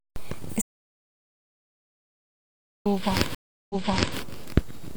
duubo.